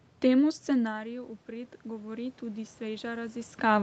Temu scenariju v prid govori tudi sveža raziskava.